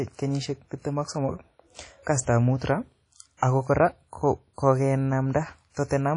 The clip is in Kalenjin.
kenyisiek 23, kastab mut raa, ako kora kokenamda Tottenham